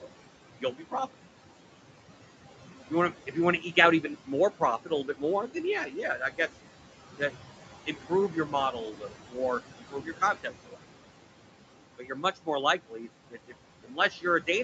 Well, you'll be profitable. If you want to if you want to eke out even more profit, a little bit more, then yeah, yeah, I guess yeah, improve your model a little or improve your contest selection. But you're much more likely if, unless you're a data